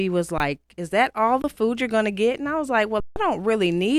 was like, Is that all the food you're going to get? And I was like, Well, don't really need